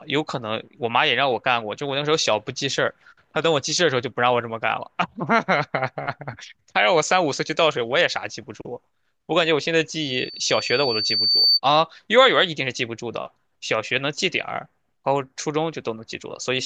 有可能我妈也让我干过，就我那时候小不记事儿，她等我记事儿的时候就不让我这么干了，她让我三五岁去倒水，我也啥记不住。我感觉我现在记忆小学的我都记不住啊，幼儿园儿一定是记不住的，小学能记点儿，包括初中就都能记住了，所以